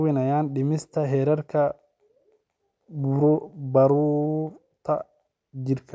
caawinayaan dhimista heerarka baruurta jidhka.